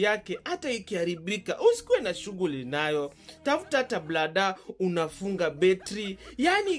yake hata ikiharibika, usikuwe na shughuli nayo, tafuta hata blada, unafunga betri, yaani